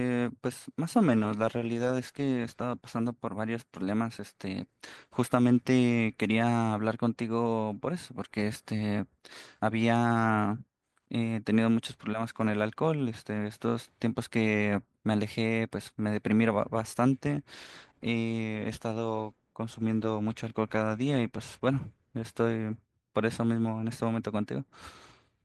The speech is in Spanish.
pues más o menos, la realidad es que he estado pasando por varios problemas, este, justamente quería hablar contigo por eso, porque este, había eh, tenido muchos problemas con el alcohol, este, estos tiempos que me alejé, pues me deprimí ba- bastante, eh, he estado consumiendo mucho alcohol cada día y pues bueno, estoy por eso mismo en este momento contigo.